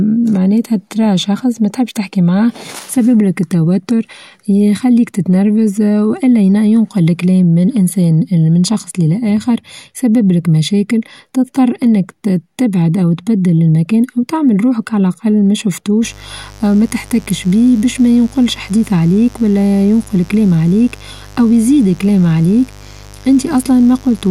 معناتها ترى شخص ما تحبش تحكي معاه تسبب لك التوتر يخليك تتنرفز وإلا ينقل الكلام من إنسان من شخص إلى آخر يسبب لك مشاكل تضطر أنك تبعد أو تبدل المكان أو تعمل روحك على الأقل مشفتوش متحتكش بيه باش ما ينقلش حديث عليك ولا ينقل كلام عليك أو يزيد كلام عليك أنت اصلا ما قلتوش.